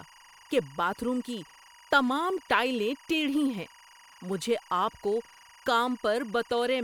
کہ bathroom کی تمام ٹائلیں ٹیڑھی ہیں! مجھے آپ کو کام پر بطور